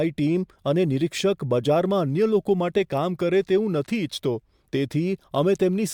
Team અને નિરીક્ષક બજારમાં અન્ય લોકો માટે કામ કરે તેવું નથી ઇચ્છતો. તેથી, અમે તેમની